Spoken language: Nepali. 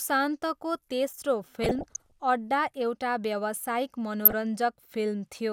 सुशान्तको तेस्रो फिल्म अड्डा एउटा व्यावसायिक मनोरञ्जक फिल्म थियो।